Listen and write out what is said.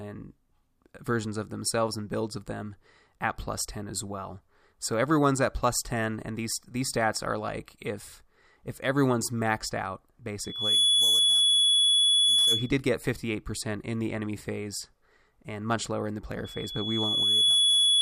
and versions of themselves and builds of them at plus 10 as well so everyone's at plus 10 and these these stats are like if if everyone's maxed out, basically, what would happen? And so he did get 58% in the enemy phase and much lower in the player phase, but we won't worry about that.